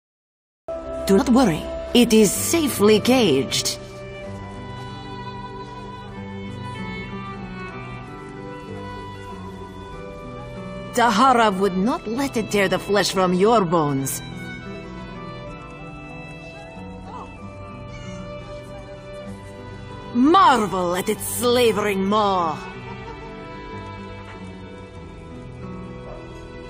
Do not worry. It is safely caged. Taharov would not let it tear the flesh from your bones. Marvel at its slavering maw.